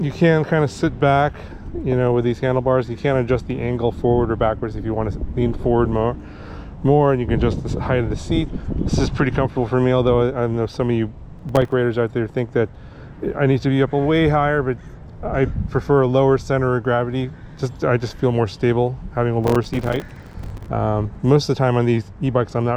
you can kind of sit back, you know, with these handlebars. You can adjust the angle forward or backwards if you want to lean forward more more and you can adjust the height of the seat. This is pretty comfortable for me, although I know some of you bike riders out there think that I need to be up a way higher, but I prefer a lower center of gravity. Just I just feel more stable having a lower seat height. Um, most of the time on these e-bikes, I'm not